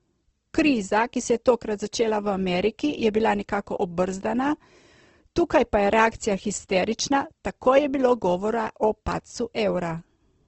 Kriza, ki se je tokrat začela v Ameriki, je bila nekako obrzdana, tukaj pa je reakcija histerična, takoj je bilo govora o padcu evra.